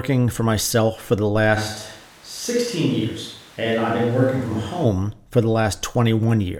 working for myself for the last 16 years, and I've been working from home for the last 21